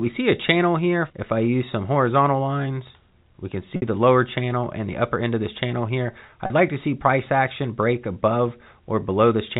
We see a channel here. If I use some horizontal lines, we can see the lower channel and the upper end of this channel here. I'd like to see price action break above or below this